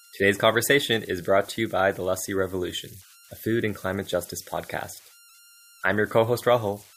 Today's conversation is brought to you by The Lusty Revolution, a food and climate justice podcast. I'm your co host, Rahul.